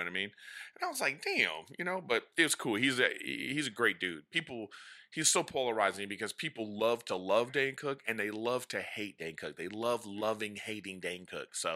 what I mean? And I was like, damn, you know. But it was cool. He's a he's a great dude. People, he's so polarizing because people love to love Dane Cook and they love to hate Dane Cook. They love loving hating Dane Cook. So